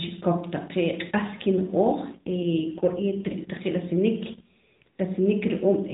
chikop taqee' q'as kino'ooj kore'eer re' taqee' la la sinik la sinik ru'uum